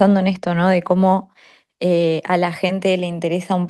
en esto, ¿no? De cómo eh, a la gente le interesa un